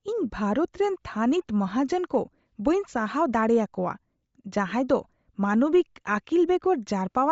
ᱤᱧ ᱵᱷᱟᱨᱚᱛ ᱨᱮᱱ ᱛᱷᱟᱹᱱᱤᱛ ᱢᱟᱦᱟᱡᱚᱱ ᱠᱚ ᱵᱟᱹᱧ ᱥᱟᱦᱟᱣ ᱫᱟᱲᱮᱭᱟ ᱠᱚᱣᱟ ᱡᱟᱦᱟᱭ ᱫᱚ ᱢᱟᱱᱚᱵᱤᱠ ᱟᱹᱠᱤᱞ ᱵᱮᱜᱚᱨ ᱡᱟᱨᱯᱟᱣᱟᱱ